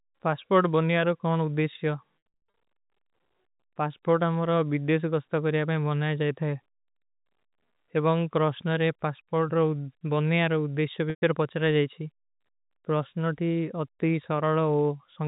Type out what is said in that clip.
ପାସ୍ପୋର୍ଟ ବନନେ ଆରୋ କୌନ ଉଦେଶ ହୈ। ପାସ୍ପୋର୍ଟ ଆମାରା ବିଦ୍ଦେଶ କସ୍ତା କରିଯା ପେ ବନାଯା ଜାଯତା ହୈ। ଏବାଁ କ୍ରୋଷନରେ ପାସ୍ପୋର୍ଟ ବନନେ ଆରୋ ଉଦେଶ ଵିସେର ପଚ୍ଚରା ଜାଯଚୀ। ପ୍ରୋଷନର ଥୀ ଅତି ସରଲା ହୋ